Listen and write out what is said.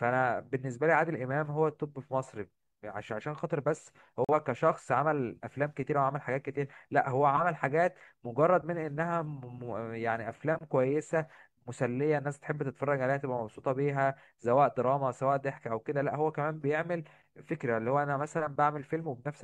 فانا بالنسبه لي عادل امام هو التوب في مصر عشان عشان خاطر بس هو كشخص عمل افلام كتير وعمل حاجات كتير لا هو عمل حاجات مجرد من انها م... م- يعني افلام كويسه مسليه الناس تحب تتفرج عليها تبقى مبسوطه بيها سواء دراما سواء ضحك او كده لا هو كمان بيعمل فكرة اللي هو أنا مثلا بعمل فيلم وبنفس